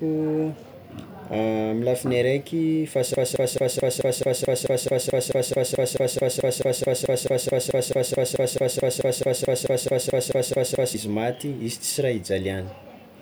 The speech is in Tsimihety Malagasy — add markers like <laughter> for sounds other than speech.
<hesitation> amy lafiny araiky fahasambarana izy maty izy tsisy raha ijaliagna,